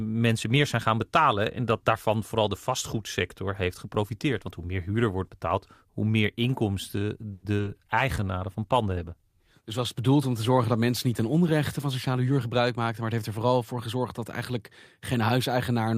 mensen meer zijn gaan betalen. En dat daarvan vooral de vastgoedsector heeft geprofiteerd. Want hoe meer huurder wordt betaald, hoe meer inkomsten de eigenaren van panden hebben. Dus was het bedoeld om te zorgen dat mensen niet ten onrechte van sociale huur gebruik maakten. Maar het heeft er vooral voor gezorgd dat eigenlijk geen huiseigenaar